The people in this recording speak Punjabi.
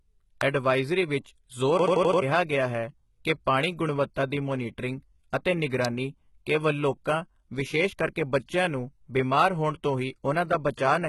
ਐਡਵਾਇਜ਼ਰੀ ਵਿੱਚ ਜ਼ੋਰ ਕਿਹਾ ਗਿਆ ਹੈ ਕਿ ਪਾਣੀ ਗੁਣਵਤਾ ਦੀ ਮੋਨੀਟਰਿੰਗ ਅਤੇ ਨਿਗਰਾਨੀ ਕੇਵਲ ਲੋਕਾਂ ਵਿਸੇ਼ਸ਼ ਕਰਕੇ ਬੱਚਿਆਂ ਨੂੰ ਬਿਮਾਰ ਹੋਣ ਤੋਂ ਹੀ ਉਹਨਾਂ ਦਾ ਬਚਾਅ